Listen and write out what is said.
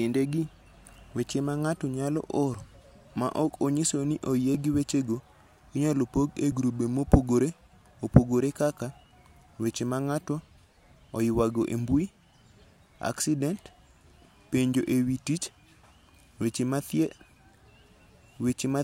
kindegi, weche ma ng'ato nyalo oro ma ok onyiso ni oyie gi wechego, inyalo pog e grube mopogore opogore kaka, weche ma ng'ato oywago e mbui, aksident, penjo e wi tich, weche